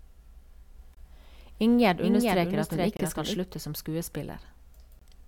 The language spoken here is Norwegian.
Ingjerd understreker at hun ikke skal slutte som skuespiller.